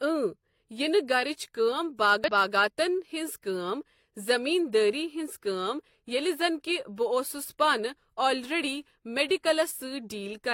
اۭں یہِ نہ گرٕچ کٲم باغن باغاتن ہنٛز کٲم زمیٖن دٲری ہنٛز کٲم ییٚلہِ زن کہِ بہٕ اوسُس پانہِ آلریٚڈی میڑکٕلِس سۭتۍ ڈیٖل